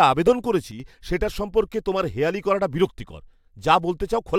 আবেদন করেছি সেটার সম্পর্কে তোমার হেঁয়ালি করাটা বিরক্তিকর। যা বলতে চাও